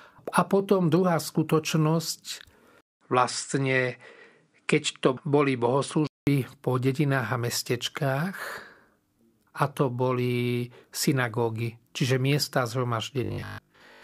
A potom druhá skutočnosť, vlastne keď to boli bohoslužby po dedinách a mestečkách, a to boli synagógy, čiže miesta zhromaždenia.